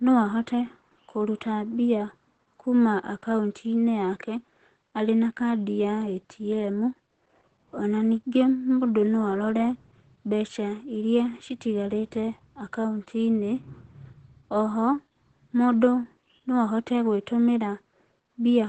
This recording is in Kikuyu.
no ahote kũruta mbia kuma akaunti-inĩ yake arĩ na kaadi ya ATM, ona ningĩ mũndũ no arore mbeca iria citigarĩte akaunti-inĩ. Oho, mũndũ no ahote gwĩtũmĩra mbia